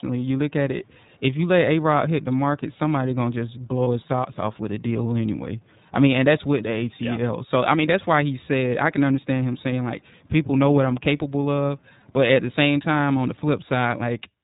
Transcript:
you look at it. If you let A Rob hit the market, somebody gonna just blow his socks off with a deal anyway. I mean, and that's with the ACL. Yeah. So I mean, that's why he said I can understand him saying like people know what I'm capable of, but at the same time, on the flip side, like